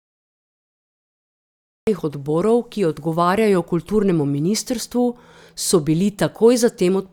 državnih odborov, ki odgovarjajo kulturnemu ministrstvu, so bili takoj za tem